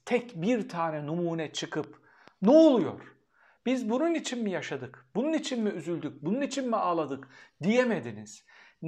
tek bir tane numune çıkıp ne oluyor? Biz bunun için mi yaşadık? Bunun için mi üzüldük? Bunun için mi ağladık? diyemediniz.